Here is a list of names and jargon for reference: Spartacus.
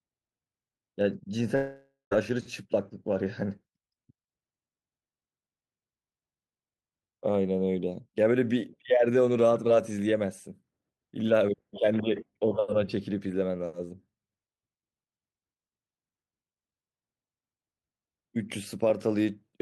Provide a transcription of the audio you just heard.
ya cinsellikten aşırı çıplaklık var yani. Aynen öyle. Ya böyle bir bir yerde onu rahat rahat izleyemezsin. İlla böyle kendi odana çekilip izlemen lazım. 300 Spartalı'yı